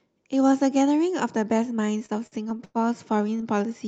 it was a gathering of the best minds of Singapore's foreign policy